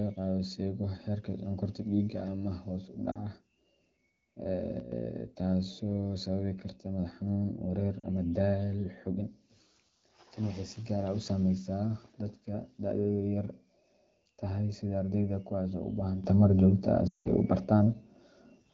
qado seego, heerka sonkorta dhiigga ayaa hoos u dhacda, taasoo sababi karta madax xanuun, wareer, ama daal xooggan. Tani waxay si gaar ah u saamaysaa dadka da'doodu yar tahay, sida ardayda, kuwaas oo u baahan tamar joogto ah u bartaan,